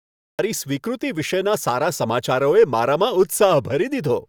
મારી સ્વીકૃતિ વિશેના સારા સમાચારોએ મારામાં ઉત્સાહ ભરી દીધો.